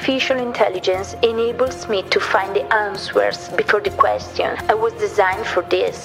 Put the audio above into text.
artificial intelligence enables me to find the answers before the question. I was designed for this.